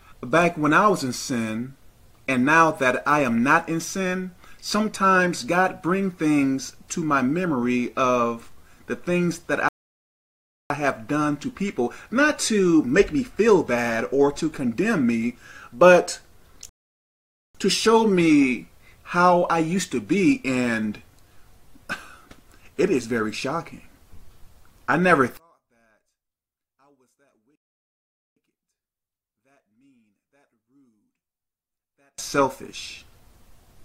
back when I was in sin, and now that I am not in sin, sometimes God bring things to my memory of the things that I have done to people, not to make me feel bad or to condemn me, but to show me how I used to be. And it is very shocking. I never thought that I was that wicked, that mean, that rude, that selfish.